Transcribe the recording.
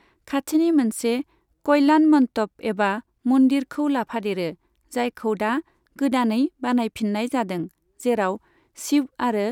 खाथिनि मोनसे कल्याणमन्टप एबा मन्दिरखौ लाफादेरो, जायखौ दा गोदानै बानायफिन्नाय जादों, जेराव शिब आरो